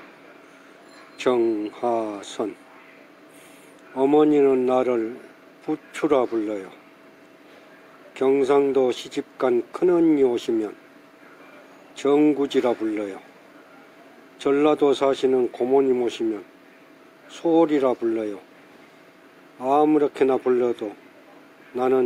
정하선 어머니는 나를 부추라 불러요. 경상도 시집간 큰언니 오시면 정구지라 불러요. 전라도 사시는 고모님 오시면 소리라 불러요. 아무렇게나 불러도 나는